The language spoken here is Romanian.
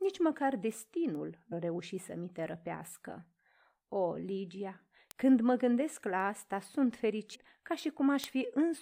nici măcar destinul reuși să-mi tărăpească. O, Ligia, când mă gândesc la asta, sunt fericit ca și cum aș fi însuși